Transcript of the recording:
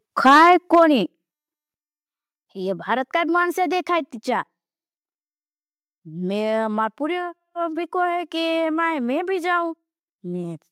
देखा है कोनी ये भारत। काड़ मनुस है देखा है ती चाट में मा पुरियो भी कोहे कि। मैं में भी जाओ में